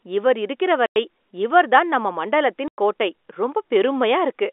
இவர் இருக்கிறவரை இவர்தான் நம்ம மண்டலத்தின் கோட்டை, ரொம்ப பெருமையா இருக்கு